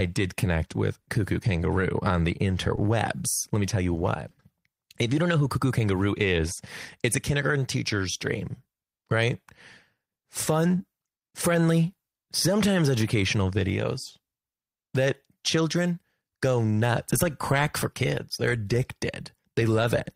I did connect with Koo Koo Kangaroo on the interwebs. Let me tell you what. If you don't know who Koo Koo Kangaroo is, it's a kindergarten teacher's dream, right? Fun, friendly, sometimes educational videos that children go nuts. It's like crack for kids, they're addicted, they love it.